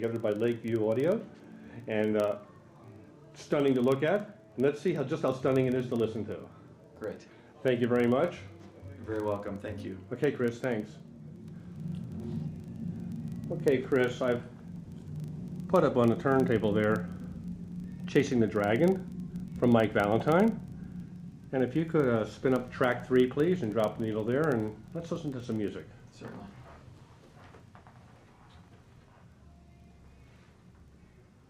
together by Lakeview Audio. And uh, stunning to look at. And let's see how just how stunning it is to listen to. Great. Thank you very much. You're very welcome. Thank you. Okay, Chris, thanks. Okay, Chris, I've put up on the turntable there Chasing the Dragon from Mike Valentine. And if you could uh, spin up track three, please, and drop the needle there, and let's listen to some music. Certainly.